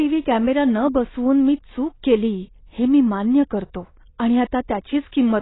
camera न बसवून मी चूक केली हे मी मान्य करतो आणि आता त्याचीच किंमत